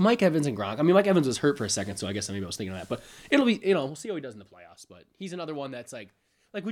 Mike Evans and Gronk. I mean, Mike Evans was hurt for a second, so I guess maybe I was thinking of that. But it'll be, you know, we'll see how he does in the playoffs. But he's another one that's like, like, would